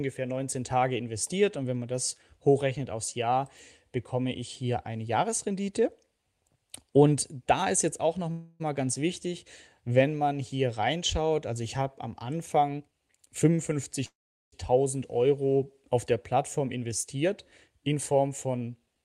ungefähr 19 Tage investiert und wenn man das hochrechnet aufs Jahr, bekomme ich hier eine Jahresrendite. Und da ist jetzt auch nochmal ganz wichtig, wenn man hier reinschaut, also ich habe am Anfang 55.000 Euro auf der Plattform investiert in Form von